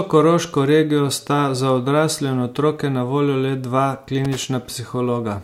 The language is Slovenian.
koroško regijo sta za odrasle in otroke na voljo le dva klinična psihologa.